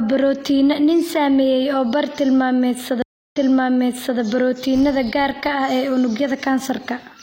borotiinno nin sameeyey oo bar-tilmaameedsada borotiinada gaarka ah ee unugyada kansarka.